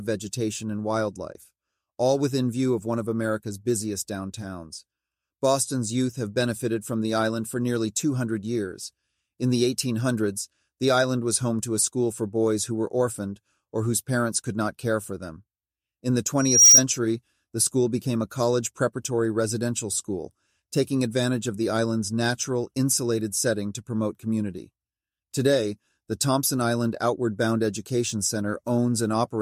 vegetation and wildlife, all within view of one of America's busiest downtowns. Boston's youth have benefited from the island for nearly 200 years. In the 1800s, the island was home to a school for boys who were orphaned or whose parents could not care for them. In the 20th century, the school became a college preparatory residential school, taking advantage of the island's natural, insulated setting to promote community. Today, the Thompson Island Outward Bound Education Center owns and operates